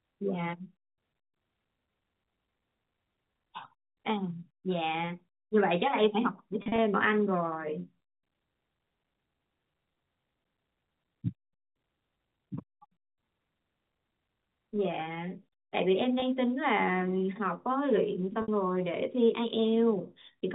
dạ, à, dạ. Như vậy chắc là em phải học thêm bọn anh rồi. Dạ, tại vì em đang tính là học có luyện xong rồi để thi IELTS thì